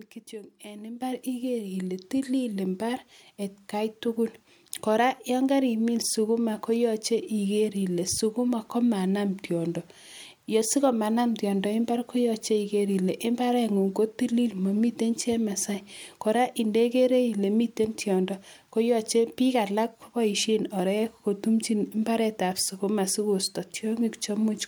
kityok en imbar iger ile tilil imbar at kai tugul kora yoon kerimin sukuma koyoche iger ile sukuma komanam tiondo yesikomanam tiondo en imbar koyoche iger ile mbarengung kotilil momiten chemaasai kora indegere ile miten tiondo koyoche biik alan koboishen orek kotumnchin mbaretab sukuma sikoisto tiongik cheimuch